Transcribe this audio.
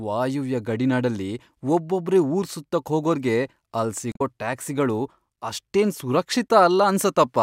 ವಾಯುವ್ಯ ಗಡಿನಾಡಲ್ಲಿ ಒಬ್ಬೊಬ್ರೇ ಊರ್ ಸುತ್ತೋಕ್ ಹೋಗೋರ್ಗೆ ಅಲ್ಲ್ ಸಿಗೋ ಟ್ಯಾಕ್ಸಿಗಳು ಅಷ್ಟೇನ್ ಸುರಕ್ಷಿತ ಅಲ್ಲ ಅನ್ಸತ್ತಪ.